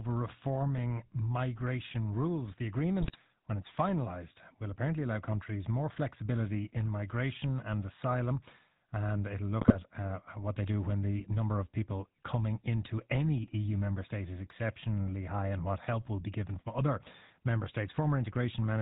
over reforming migration rules. The agreement, when it's finalised, will apparently allow countries more flexibility in migration and asylum and it'll look at uh, what they do when the number of people coming into any EU member state is exceptionally high and what help will be given from other member states. Former integration manager